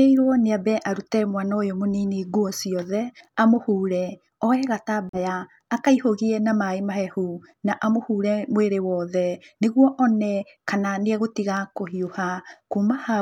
Agĩrĩirũo nĩ ambe arute mwana ũyũ mũnini nguo ciothe, amũhure, oye gatambaya, akaihũgie na maĩ mahehu, na amũhure mwĩrĩ wothe, nĩguo one kana nĩegũtiga kũhiũha. Kuma hau,